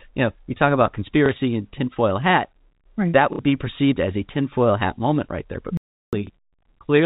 you know we talk about conspiracy and tinfoil hat. Right. That would be perceived as a tinfoil hat moment right there. But clearly,